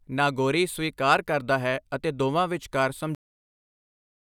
ਨਾਗੋਰੀ ਸਵੀਕਾਰ ਕਰਦਾ ਹੈ ਅਤੇ ਦੋਵਾਂ ਵਿਚਕਾਰ ਸਮਝੌਤਾ